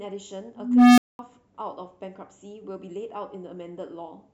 addition path out of bankruptcy will be laid out in the amended law